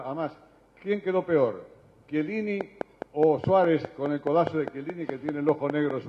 Además, ¿quién quedó peor? ¿Chiellini o Suárez con el codazo de Chiellini que tiene el ojo negro